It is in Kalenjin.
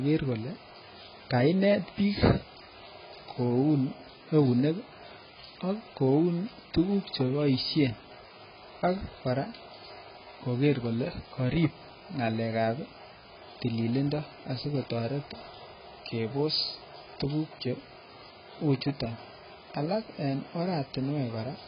koger kole kainet bik koun eunek ak koun tuguk Che boisien ak kora koger kole karib ngalekab tililindo asi kotoret kobos mianwogik cheu chuton alak en oratinwek kora